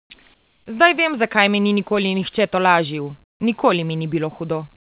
Zdaj vem, zakaj me ni nikoli nihče tolažil, nikoli mi ni bilo hudo!